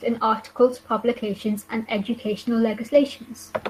in articles, publications and educational legislations.